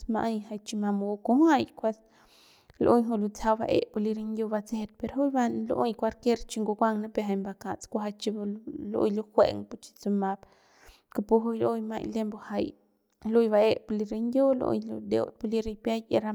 ma'ey jay chi mamu kujuay kuas lu'uey juy lutsajau ba'et pu li rinyiu batsejet per ju va lu'uey kuarkier chi ngukuang nipep jay mbakats kua jay chi lu'uey lujueng pu chi tsuma'ap kupu juy lembu jay lu'uey ba'et pu li rinyiu lu'uey lidiut pu li ripiak y